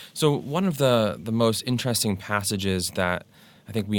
So, one of the, the most interesting passages that I think we